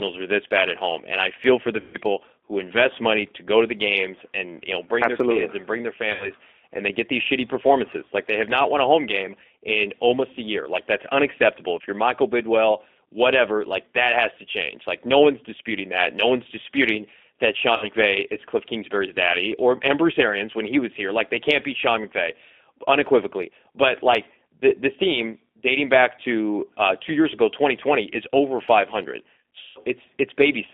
are this bad at home, and I feel for the people who invest money to go to the games and you know bring Absolutely. their kids and bring their families, and they get these shitty performances. Like they have not won a home game in almost a year. Like that's unacceptable. If you're Michael Bidwill, whatever, like that has to change. Like no one's disputing that. No one's disputing that Sean McVay is Cliff Kingsbury's daddy or and Bruce Arians when he was here. Like they can't beat Sean McVay unequivocally. But like th- this team dating back to uh, two years ago, 2020, is over 500. So it's it's baby